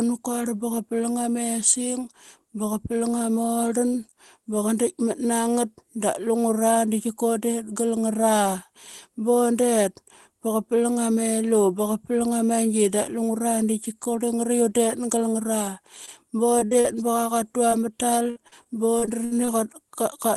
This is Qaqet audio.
kuarl ba qa plang amesing, ba qa plang amarlan ba qa dikmat na ngat. Dalungura de tikundet galngara, bondet ba qa plang amelu, ba qa plang ama gi da lungura de tika qurli ngara i undet gal ngara. Bondet ba qua qatu amatal, bondra i qa